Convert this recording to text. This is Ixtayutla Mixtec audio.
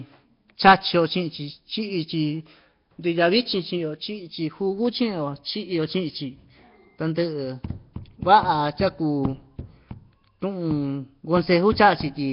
chachio chi'in‑chi chi'i‑chi ndutya vichin chi'in‑yo chi'i‑chi jugu chi'in‑yo chi'i‑yo chi'in‑chi tandɨ'ɨ va'a cha kuu tu'un konseju cha'a‑chi